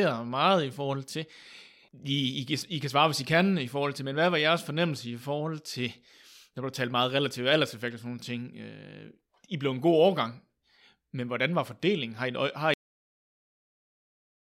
meget i forhold til. I, I, kan, I kan svare, hvis I kan, i forhold til, men hvad var jeres fornemmelse i forhold til, der blev talt meget relativt alderseffekt og sådan nogle ting. Øh, I blev en god overgang, men hvordan var fordelingen? Har I, har